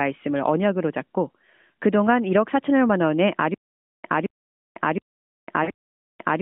말씀을 언약으로 잡고 그동안 1억 4천여만 원의 RUTC